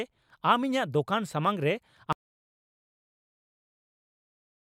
ᱟᱢ ᱤᱧᱟᱹᱜ ᱫᱚᱠᱟᱱ ᱥᱟᱢᱟᱝ ᱨᱮ